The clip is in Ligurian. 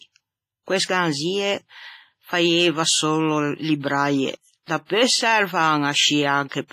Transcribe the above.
co-e sganzie faieieva solo libbraie. Dapeu servan ascì anche pe